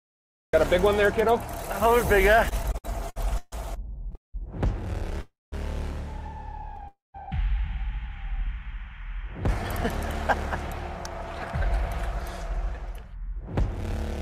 You got a big one there, kiddo? Another big guy.